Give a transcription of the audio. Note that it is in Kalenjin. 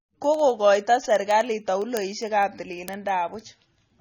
Kokoito serkaliit tauloisiek ap tililindo ap puch